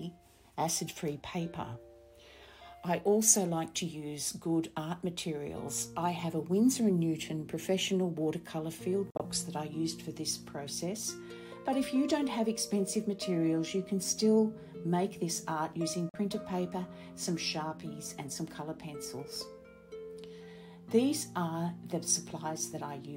acid free paper. I also like to use good art materials. I have a Winsor & Newton professional watercolour field box that I used for this process. But if you don't have expensive materials, you can still make this art using printer paper, some Sharpies and some colour pencils. These are the supplies that I